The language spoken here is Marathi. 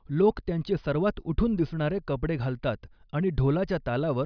लोक त्यांचे सर्वात उठून दिसणारे कपडे घालतात आणि ढोलाच्या तालावर